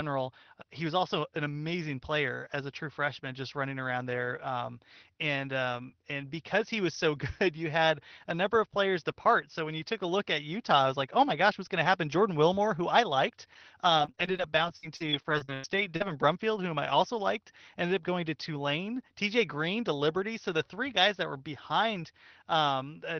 general, uh, he was also an amazing player as a true freshman, just running around there. Um, and um, and because he was so good, you had a number of players depart. So when you took a look at Utah, I was like, oh my gosh, what's going to happen? Jordan Wilmore, who I liked, um, ended up bouncing to Fresno State. Devin Brumfield, whom I also liked, ended up going to Tulane. T.J. Green to Liberty. So the three guys that were behind behind um, uh,